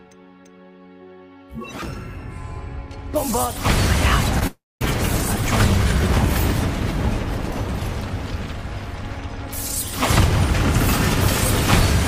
Bord.